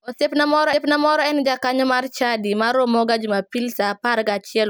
Osiepna moro en jakanyo mar chadi ma romoga jumapil saa apar gi achiel